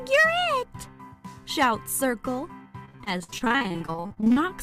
you're it! shouts Circle as Triangle knocks